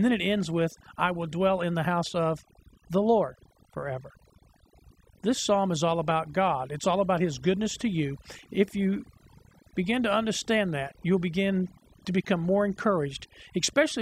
then it ends with, I will dwell in the house of the Lord forever. This psalm is all about God. It's all about His goodness to you. If you begin to understand that, you'll begin to become more encouraged, especially